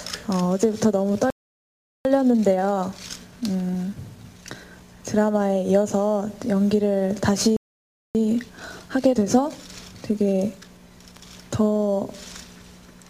어, 제부터 너무 떨렸는데요 음, 드라마에 이어서 연기를 다시 하게 돼서 되게 더